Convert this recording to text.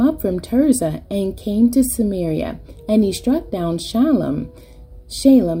up from Tirzah and came to Samaria, and he struck down Shalom, Shallum,